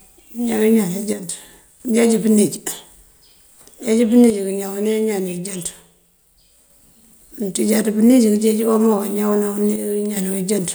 Pëñaw iñaan injënţ këënjeej pëníj, këënjeej pëníj këñawëne iñan ejënţ. Mëënţíjáaţ pëníj këënjeej omo pëñawëna iñan injënţ.